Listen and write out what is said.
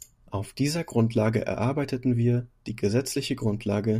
Auf dieser Grundlage erarbeiteten wir die gesetzliche Grundlage,